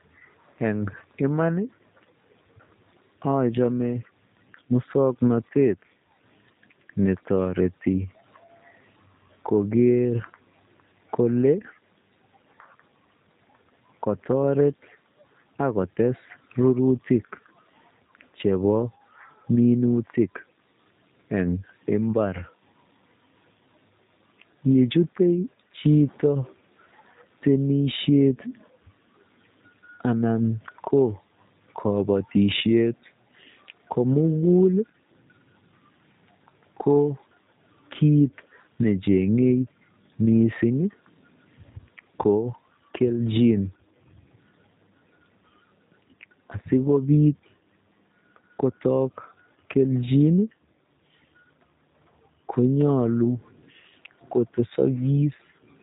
Eng iman ochome muswoknotet netoreti koker kolee kotoret ak kotes rurutik chebo minutik en imbar, yechute chito temishet anan ko kobotishet komukul ko kiit nechenge mising ko kelchin asikobit kotok kelchin konyolu kotesokis